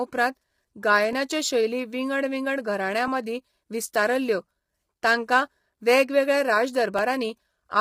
गायनाच्यो शैली विंगड विंगड घरांण्यांमदीं विस्तारल्यो, तांकां वेगवेगळ्या राजदरबारांनी